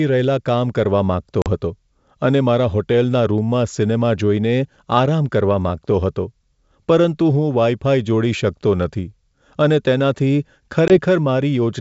રહેલા કામ કરવા માંગતો હતો અને મારા હોટલના રૂમમાં સિનેમા જોઈને આરામ કરવા માંગતો હતો, પરંતુ હું વાઈફાઈ જોડી શકતો નથી, અને તેનાથી ખરેખર મારી